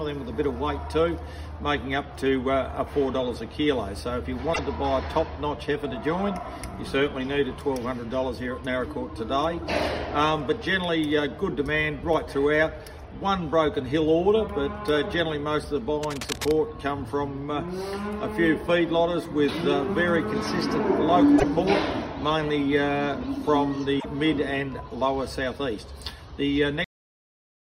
of them with a bit of weight too, making up to uh, $4 a kilo. So if you wanted to buy a top-notch heifer to join, you certainly needed $1,200 here at Naracoorte today. Um, but generally uh, good demand right throughout one broken hill order, but uh, generally most of the buying support come from uh, a few feedlotters with uh, very consistent local support, mainly uh, from the mid and lower southeast. The uh, next